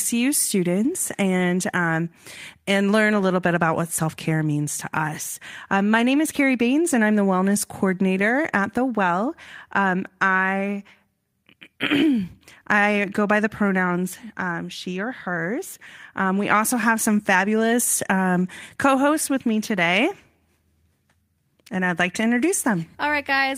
VCU students and um, and learn a little bit about what self care means to us. Um, my name is Carrie Baines, and I'm the wellness coordinator at the Well. Um, I I go by the pronouns um, she or hers. Um, we also have some fabulous um, co hosts with me today, and I'd like to introduce them. All right, guys,